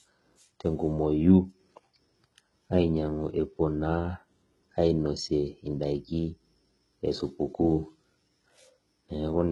tenkumoyu ainyang'u epuo naa ainosie idaiki esupukuu. Neeku